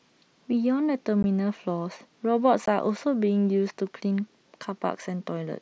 beyond the terminal floors robots are also being used to clean car parks and toilets